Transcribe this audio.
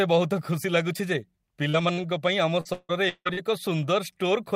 ବହୁତ ଖୁସି ଲାଗୁଛି ଯେ ପିଲାମାନଙ୍କ ପାଇଁ ଆମ ସହରରେ ଏପରି ଏକ ସୁନ୍ଦର ଷ୍ଟୋର୍‌